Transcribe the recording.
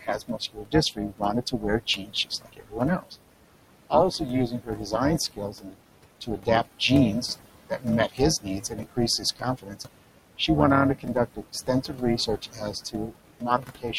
has muscular dystrophy, wanted to wear jeans just like everyone else. Also, using her design skills and to adapt jeans that met his needs and increase his confidence, she went on to conduct extensive research as to modifications